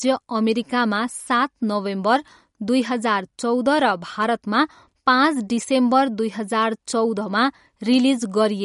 अमेरिकामा सात नोभेम्बर दुई हजार चौध र भारतमा पाँच डिसेम्बर दुई हजार चौधमा रिलिज गरिएको